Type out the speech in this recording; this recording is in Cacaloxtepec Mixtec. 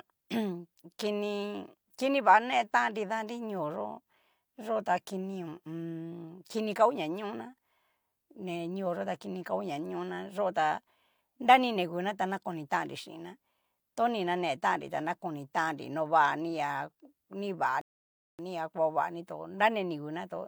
kini kini va ne tan nri, nidanri ñoo yó, yo ta kini ho o on. kini ga ho ñañona, ne ñoo yó ta kini ka ho ñañona nai yo ta nani ninguna ta nakonitannri xhin'na, to ni nanetannri ta nakonitannri novani ha. nivani a kuavani to nani ni nguna to